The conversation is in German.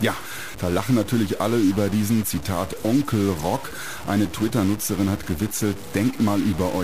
Ja, da lachen natürlich alle über diesen Zitat Onkel Rock. Eine Twitter-Nutzerin hat gewitzelt, denkt mal über euch